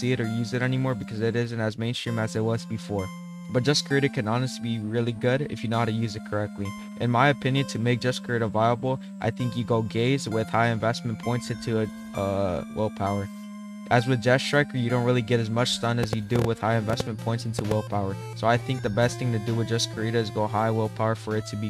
see it or use it anymore because it isn't as mainstream as it was before. But Jus Karita can honestly be really good if you know how to use it correctly. In my opinion, to make Jus Karita viable, I think you go Gaze with high investment points into a uh, willpower. As with Jet Striker, you don't really get as much stun as you do with high investment points into willpower, so I think the best thing to do with Jus Karita is go high willpower for it to be